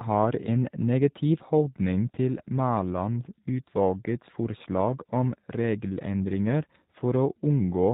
har en negativ holdning til Mæland-utvalgets forslag om regelendringer for å unngå